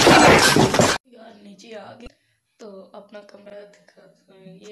नीचे आ गए तो अपना कमरा दिखाता हूँ